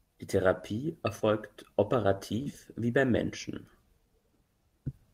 Die Therapie erfolgt operativ wie beim Menschen.